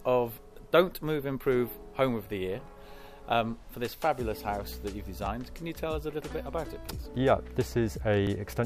of Don't Move Improve Home of the Year um, for this fabulous house that you've designed. Can you tell us a little bit about it, please? Yeah, this is a extension